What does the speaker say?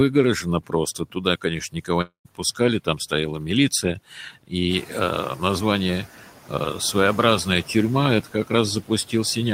выгорожена просто. Туда, конечно, никого подпускали, там стояла милиция. И э, название э, своеобразная тюрьма, это как раз запустил Синявский.